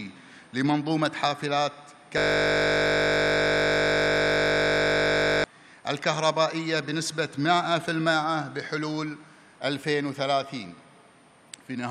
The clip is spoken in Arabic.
لمنظومة حافلات الكهربائية بنسبة 100% بحلول 2030 في